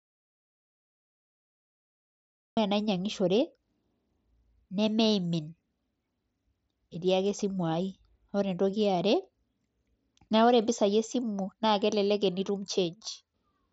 tenanyagishore ne mimin, naakeata mpisai esimu change